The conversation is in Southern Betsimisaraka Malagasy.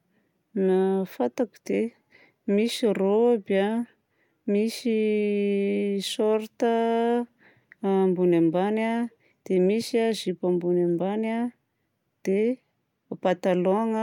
na fantako dia misy rôby a, misy short ambony ambany a, dia misy a zipo ambony ambany a, dia patalôgna